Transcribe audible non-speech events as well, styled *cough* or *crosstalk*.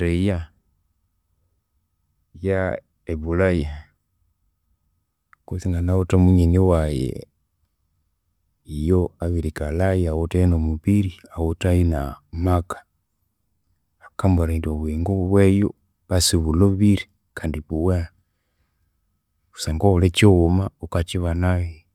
eriya, ye- ebulaya because nganawithe munyoni wayi, iyo abirikalhayu awitheyu nomubiri, awitheyu namaka. Akambwira indi obuyingo bweyu, basi bulhobire kandi buwene kusangwa obuli kyighuma ghukakyibana. *hesitation*